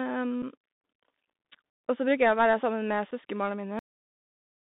Og så bruker jeg å være sammen med søskenbarna mine,